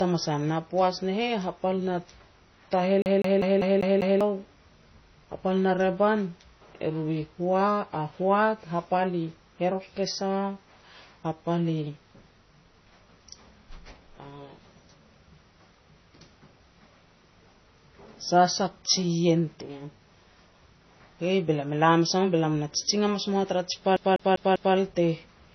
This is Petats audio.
hamas a nam. Na poaj ne heh, hapal na taheleo, hapal na revan eru i hoat, hapal i herok kesa, hapal i sasak jiien tun. Kei be lam e la hamas a mum be lam na jijing hamas mua tara ji pal